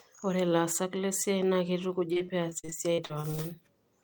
Ore ilaasak lesiai naa keitukuji peas esiai tewang'an.